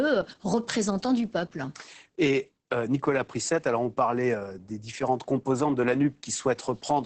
euh, représentant du peuple. Et euh, Nicolas Prissette, alors on parlait euh, des différentes composantes de la l'ANUP qui souhaitent reprendre